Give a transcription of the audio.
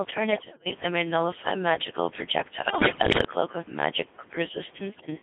Alternatively, they may nullify magical projectiles, as the "cloak of magic resistance" in